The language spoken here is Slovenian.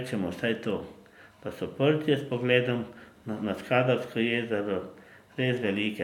rečemo vsaj to, da so porcije s pogledom na Skadarsko jezero res velike.